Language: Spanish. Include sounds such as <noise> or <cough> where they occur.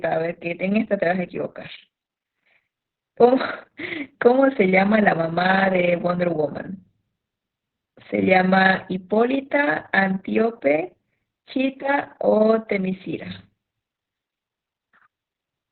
A ver, que en esta te vas a equivocar. ¿Cómo, <laughs> cómo se llama la mamá de Wonder Woman? ¿Se llama Hipólita, Antíope, Chita o Temisira?